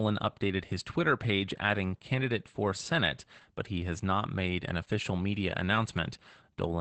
Dolan updated his Twitter page adding candidate for Senate, but he has not made an official media announcement. Dolan